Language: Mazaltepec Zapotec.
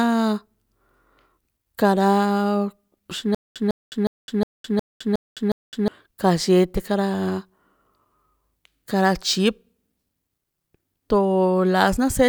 kara xnaꞌ gallet karaꞌ karaꞌ chip to las naꞌ set